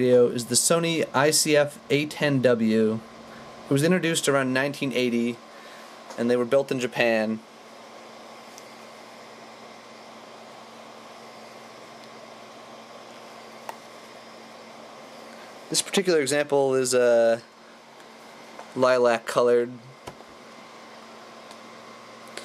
radio is the Sony ICF A10W. It was introduced around 1980, and they were built in Japan. This particular example is a uh, lilac colored